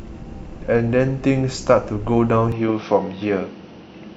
and then things start to go downhill from here